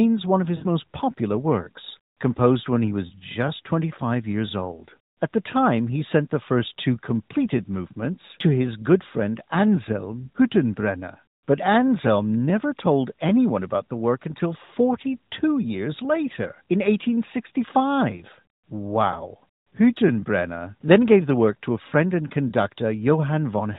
one of his most popular works, composed when he was just 25 years old. At the time, he sent the first two completed movements to his good friend Anselm Hüttenbrenner, but Anselm never told anyone about the work until 42 years later, in 1865. Wow. Hüttenbrenner then gave the work to a friend and conductor Johann von